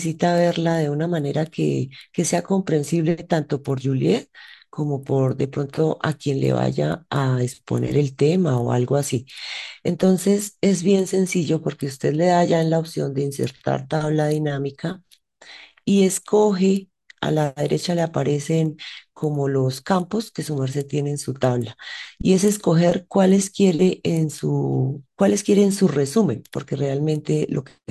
necesita verla de una manera que, que sea comprensible tanto por Juliet como por de pronto a quien le vaya a exponer el tema o algo así. Entonces es bien sencillo porque usted le da ya en la opción de insertar tabla dinámica y escoge, a la derecha le aparecen como los campos que su merced tiene en su tabla, y es escoger cuáles quiere en su, cuáles quiere en su resumen, porque realmente lo que